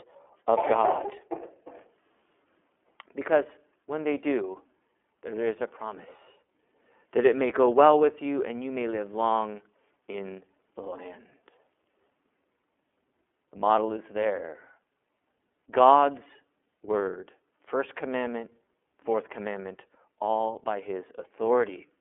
of God. Because when they do, there is a promise that it may go well with you and you may live long in the land. The model is there. God's word, first commandment, fourth commandment, all by his authority.